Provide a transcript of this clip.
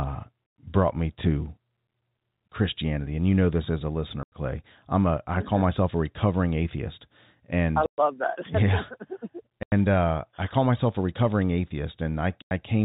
uh, brought me to Christianity. And you know this as a listener, Clay. I'm a I call myself a recovering atheist. And I love that. yeah. And uh, I call myself a recovering atheist, and I, I came